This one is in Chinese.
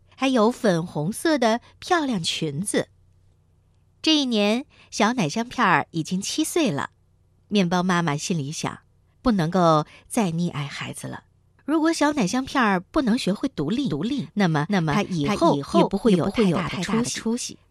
还有粉红色的漂亮裙子。这一年，小奶香片儿已经七岁了。面包妈妈心里想：不能够再溺爱孩子了。如果小奶香片儿不能学会独立，那么他以后也不会有太大的出息，